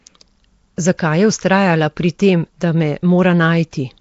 Zakaj je vztrajala pri tem, da me mora najti?